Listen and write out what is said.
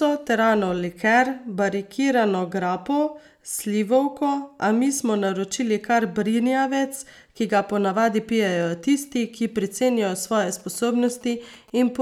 teranov liker, barikirano grappo, slivovko, a mi smo naročili kar brinjevec, ki ga ponavadi pijejo tisti, ki precenijo svoje sposobnosti in